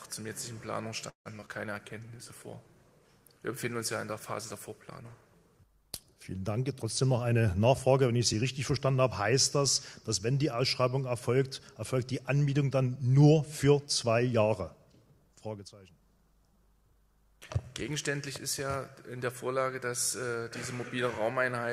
zum jetzigen Planungsstand noch keine Erkenntnisse vor. Wir befinden uns ja in der Phase der Vorplanung. Vielen Dank. Trotzdem noch eine Nachfrage, wenn ich Sie richtig verstanden habe. Heißt das, dass wenn die Ausschreibung erfolgt, erfolgt die Anmietung dann nur für zwei Jahre? Fragezeichen. Gegenständlich ist ja in der Vorlage, dass äh, diese mobilen Raumeinheiten